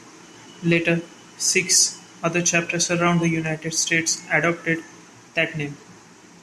Later, six other chapters around the United States adopted that name.